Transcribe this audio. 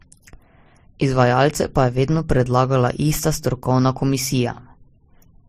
Izvajalce pa je vedno predlagala ista strokovna komisija.